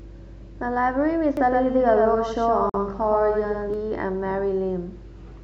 the library recently did a roadshow on Khor Ean Ghee and Mary Lim